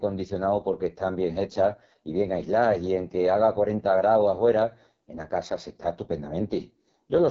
condicionau porque están bien hechas i bien aislás i enque haga quarenta graus ahuera, ena casa s'está estupendamenti. Yo lo